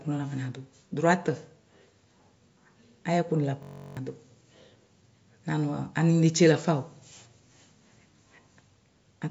nɔta nakɔ nadʋ druat ayiɛkʋni lakʋ nafɔnadʋ anʋ inetse lafao